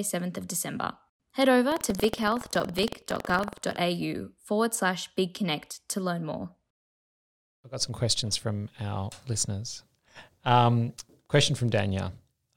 7th of December. Head over to vichealth.vic.gov.au forward slash bigconnect to learn more. I've got some questions from our listeners. Um, question from Danya.